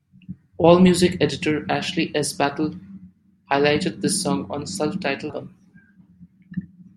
Allmusic editor Ashely S. Battel highlighted this song on self-titled album.